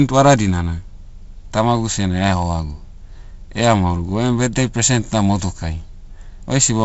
vara dinana, tamagu seh na ea hoagu. Ea maorogu oiem birthday present ta motukai. Oi sibom